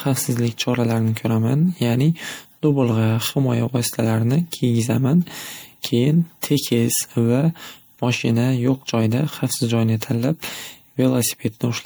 xavfsizlik choralarini ko'raman ya'ni dublg'a himoya vositalarini kiygizaman keyin tekis va moshina yo'q joyda xavfsiz joyni tanlab velosipedni